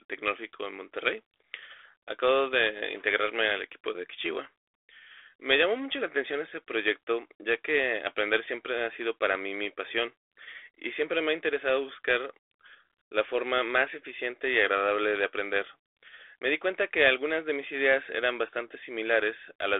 Tecnológico en Monterrey. Acabo de integrarme al equipo de Kichiwa. Me llamó mucho la atención este proyecto, ya que aprender siempre ha sido para mí mi pasión, y siempre me ha interesado buscar la forma más eficiente y agradable de aprender. Me di cuenta que algunas de mis ideas eran bastante similares a las